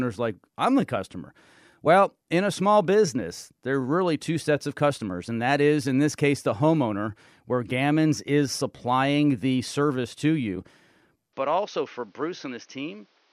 like, I'm the customer. Well, in a small business, there are really two sets of customers, and that is, in this case, the homeowner, where Gammons is supplying the service to you. But also for Bruce and his team,